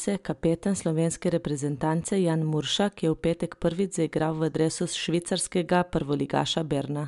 kapetan slovenske reprezentance Jan Muršak je v petek prvič zaigral v dresu švicarskega prvoligaša Berna.